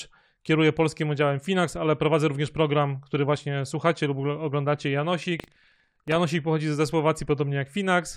Kieruję polskim udziałem Finax, ale prowadzę również program, który właśnie słuchacie lub oglądacie, Janosik. Janosik pochodzi ze Słowacji, podobnie jak Finax